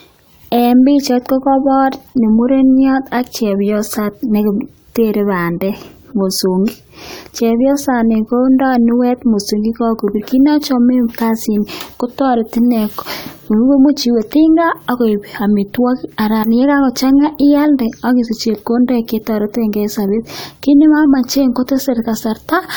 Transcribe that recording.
En pichait kokobor me mureniot ak chebioset netere bandek, mosong'ik, chebiosani Kondo kinuet mosongik chekokobir, kiit nochomen kasini kotoreti inee imuch iwee tinga ak koib amitwokik anan yekakochanga ialde ak isich chepkondoik chetoreteng'e en sobet, kiit nemomochen kotese kasarta